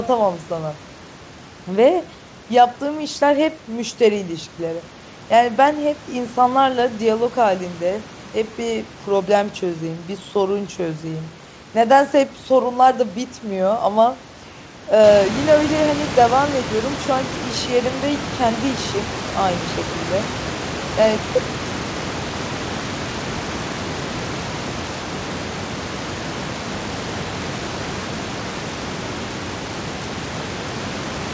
anlatamam sana. Ve yaptığım işler hep müşteri ilişkileri. Yani ben hep insanlarla diyalog halinde hep bir problem çözeyim, bir sorun çözeyim. Nedense hep sorunlar da bitmiyor ama e, yine öyle hani devam ediyorum. Şu anki iş yerimde kendi işim aynı şekilde. Yani